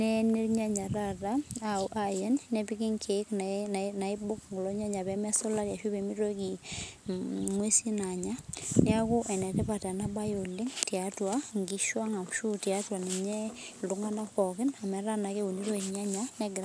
nepiki nkeek peemitiki inkishu enya tenebo kulie tokiting ake neeku enetipat ena baye